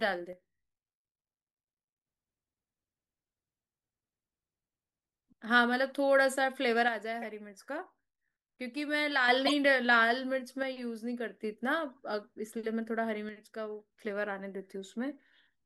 डाल दे हाँ मतलब थोड़ा सा फ्लेवर आ जाए हरी मिर्च का क्योंकि मैं लाल नहीं ड- लाल मिर्च मैं यूज नहीं करती इतना अब इसलिए मैं थोड़ा हरी मिर्च का वो फ्लेवर आने देती हूँ उसमें